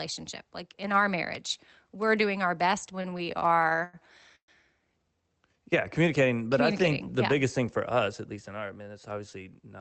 relationship, like in our marriage, we're doing our best when we are. Yeah, communicating. But communicating, I think the yeah. biggest thing for us, at least in our, I mean, it's obviously not